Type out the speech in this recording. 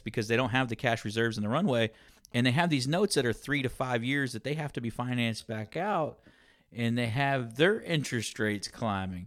because they don't have the cash reserves in the runway and they have these notes that are 3 to 5 years that they have to be financed back out and they have their interest rates climbing